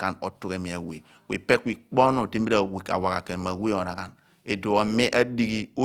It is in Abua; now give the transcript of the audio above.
ghan ḍiḅeeraan otughemi awe idipho edighi bo mi adighi